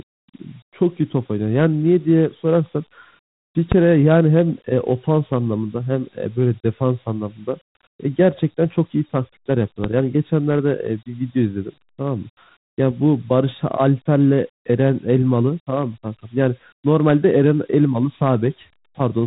çok iyi top oynuyor. Yani niye diye sorarsan bir kere yani hem e, ofans anlamında hem e, böyle defans anlamında e, gerçekten çok iyi taktikler yapıyorlar. Yani geçenlerde e, bir video izledim tamam mı? Ya bu Barış Alper'le Eren Elmalı tamam mı kankam? Yani normalde Eren Elmalı sağ bek pardon